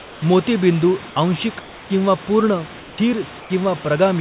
मोतीबिंदू आंशिक किंवा पूर्ण, स्थिर किंवा प्रगामी,